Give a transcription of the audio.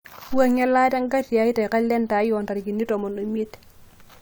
wuangie elaata engari aai te kalenda aai oo ntarikini tomon o imiet